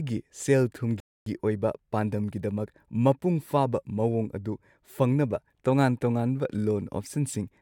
ꯁꯦꯜ-ꯊꯨꯝꯒꯤ ꯑꯣꯏꯕ ꯄꯥꯟꯗꯝꯒꯤꯗꯃꯛ ꯃꯄꯨꯡ ꯐꯥꯕ ꯃꯑꯣꯡ ꯑꯗꯨ ꯐꯪꯅꯕ ꯇꯣꯉꯥꯟ-ꯇꯣꯉꯥꯟꯕ ꯂꯣꯟ ꯑꯣꯞꯁꯟꯁꯤꯡ